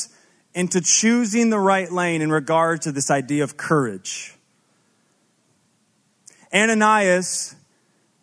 into choosing the right lane in regard to this idea of courage. Ananias